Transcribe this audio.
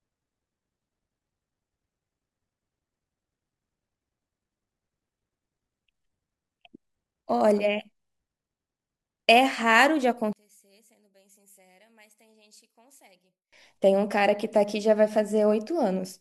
Olha, É raro de acontecer, sendo bem sincera, mas tem gente que consegue. Tem um cara que tá aqui já vai fazer oito anos.